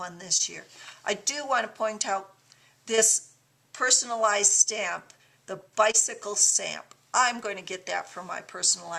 one this year. I do want to point out this personalized stamp, the bicycle stamp. I'm going to get that for my personalized